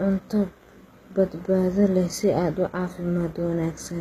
cunto badbaado leh si aad caafimaad wanaagsan